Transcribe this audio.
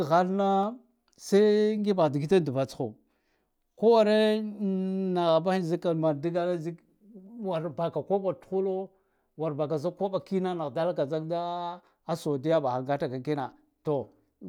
ghalna se ngik bakh digita dvatsho koware ana bahin zik man djal zik wara baka koɓo tghula warbaka zik koɓa kina nagh dalka da a sodiya baha gataka kina to